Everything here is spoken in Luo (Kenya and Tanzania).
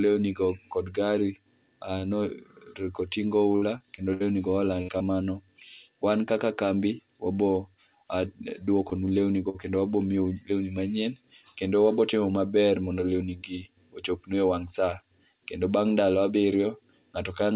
lewni go kod gari ne oriko oting gi oula kendo lewni go olal kamano. Wan kaka kambi wabro duokonu lewni go kendo wabo miyou lewni manyien kendo wabo timo maber mondo lewni gi ochopue ewang saa. Kendo bang ndalo abirio, ngato ka